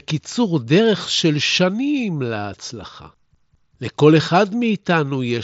וקיצור דרך של שנים להצלחה. לכל אחד מאיתנו יש